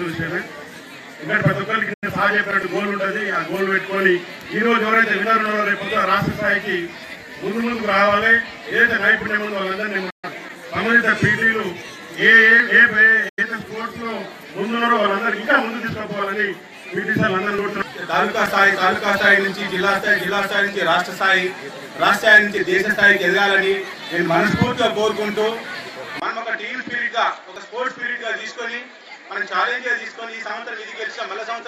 విషయమే ఎందుకంటే ప్రతి ఒక్కరికి సహాయ చెప్పినట్టు గోల్ ఉంటుంది ఆ గోల్ పెట్టుకొని ఈ రోజు ఎవరైతే విన్నారో ఉన్నారో రేపు రాష్ట్ర స్థాయికి ముందు ముందుకు రావాలి ఏదైతే నైపుణ్యం ఉందో వాళ్ళందరినీ మన సంబంధిత పీటీలు ఏ ఏ ఏ ఏదైతే స్పోర్ట్స్లో ముందున్నారో వాళ్ళందరూ ఇంకా ముందు తీసుకుపోవాలని తాలూకా స్థాయి తాలూకా స్థాయి నుంచి జిల్లా స్థాయి జిల్లా స్థాయి నుంచి రాష్ట్ర స్థాయి రాష్ట్ర స్థాయి నుంచి దేశ స్థాయికి ఎదగాలని నేను మనస్ఫూర్తిగా కోరుకుంటూ మనం ఒక టీమ్ గా ఒక స్పోర్ట్స్ గా తీసుకొని మనం గా తీసుకొని ఈ సంవత్సరం ఇది గెలిచినా మళ్ళీ సంవత్సరం